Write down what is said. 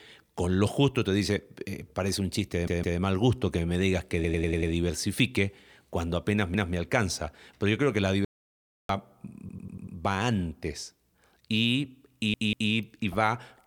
con lo justo te dice, eh, parece un chiste de mal gusto que me digas que diversifique cuando apenas me alcanza. Pero yo creo que la va, antes y, y va